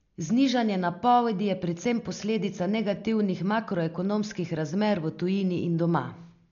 Znižanje napovedi je predvsem posledica negativnih makroekonomskih razmer v tujini in doma.